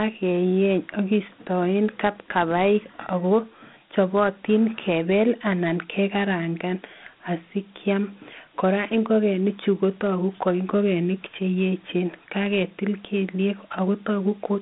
chekakeyeny akistoen kapkabaik ak ko chobotin kebel anan kekarang'an asikiam, kora ing'okenichu kotoku ko ing'okenik cheyechen, kaketil kelyek ak ko tokuu ko